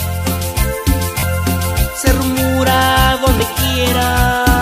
Se rumora donde quiera